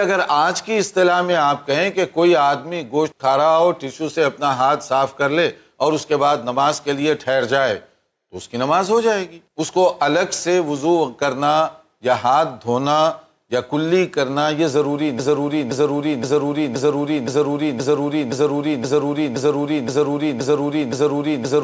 اگر آج کی اصطلاح میں آپ کہیں کہ کوئی آدمی گوشت کھا رہا ہو ٹیشو سے اپنا ہاتھ صاف کر لے اور اس کے بعد نماز کے لیے ٹھہر جائے تو اس کی نماز ہو جائے گی اس کو الگ سے وضو کرنا یا ہاتھ دھونا یا کلی کرنا یہ ضروری یہ